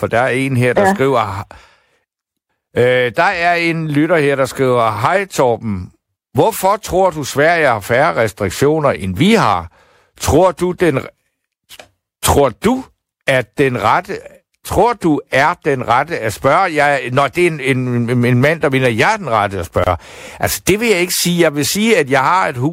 for der er en her, der ja. skriver... Øh, der er en lytter her, der skriver, Hej Torben, hvorfor tror du, Sverige har færre restriktioner, end vi har? Tror du, den, tror du, at den rette tror du er den rette at spørge? Jeg, når det er en, en, en mand, der mener, jeg er den rette at spørge. Altså, det vil jeg ikke sige. Jeg vil sige, at jeg har et hus